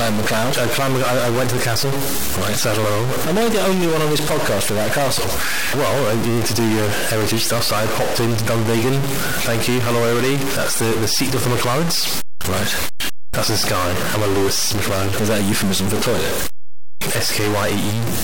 Clan MacLeod? Uh, Clan, I, I went to the castle. Right. Said hello. Am I the only one on this podcast for that castle? Well, uh, you need to do your heritage stuff. So I popped in to Dunvegan. Thank you. Hello, everybody. That's the, the seat of the MacLeods. Right. That's in Skye. I'm a Lewis MacLeod. Is that a euphemism for toilet? S K Y E E.